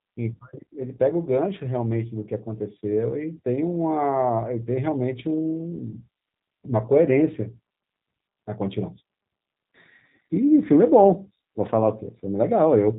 Então, ele pega o gancho realmente do que aconteceu e tem uma, e tem realmente um, uma coerência na continuação. E o filme é bom. Vou falar o quê? O filme é legal, eu